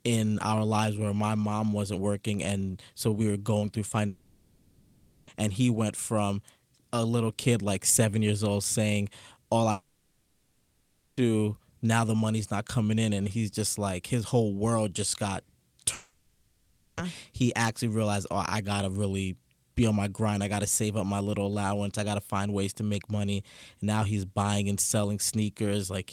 in our lives where my mom wasn't working and so we were going through financial and he went from a little kid like 7 years old saying all I to now the money's not coming in and he's just like his whole world just got turned so he actually realized oh I got to really be on my grind. I got to save up my little allowance. I got to find ways to make money. And now he's buying and selling sneakers. Like